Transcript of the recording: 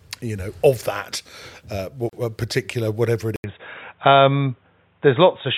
you know, of that uh, particular whatever it is. Um, there's lots of